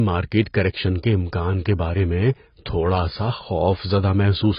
market correction کے امکان کے بارے میں تھوڑا سا خوفزدہ محسوس